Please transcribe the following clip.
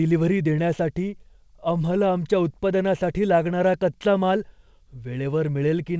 delivery देण्यासाठी आम्हाला आमच्या उत्पादनासाठी लागणारा कच्चा माल वेळेवर मिळेल की